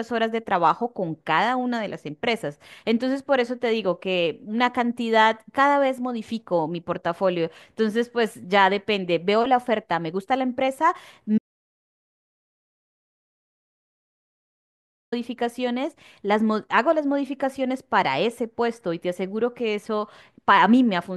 horas de trabajo con cada una de las empresas. Entonces, por eso te digo que una cantidad, cada vez modifico mi portafolio. Entonces, pues ya depende. Veo la oferta, me gusta la empresa, me modificaciones. Las mo- hago las modificaciones para ese puesto y te aseguro que eso para mí me ha